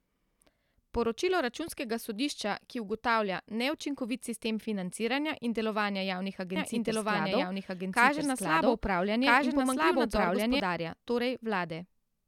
Poročilo računskega sodišča, ki ugotavlja neučinkovit sistem financiranja in delovanja javnih agencij ter skladov, kaže na slabo upravljanje in pomanjkljiv nadzor gospodarja, torej vlade.